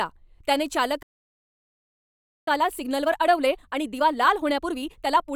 त्याने चालकाला सिग्नलवर अडवले आणि दिवा लाल होण्यापूर्वी त्याला